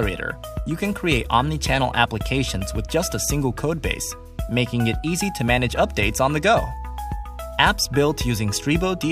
Accelerator, you can create omni-channel applications with just a single codebase, making it easy to manage updates on the go. Apps built using Streebo